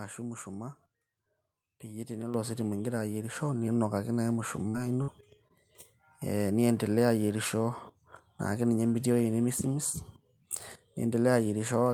ashu mshumaa peyie tenelo ositima ingira ayierisho ninok ake nai emushumaa ino eeh niendelea ayierisho naake ninye mitii ewuei nemismis niendeleao ake asherisho